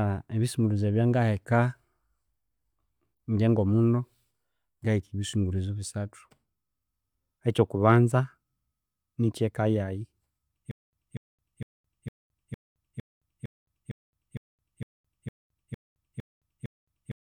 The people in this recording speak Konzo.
ebisumuruzyo ebya nga heka ingye ngo mundu ngaheka ebisumuruzyo bisathu ekyo kubanza nikye eka yaghe,